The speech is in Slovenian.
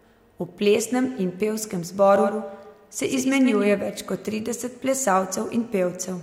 V plesnem in pevskem zboru se izmenjuje več kot trideset plesalcev in pevcev.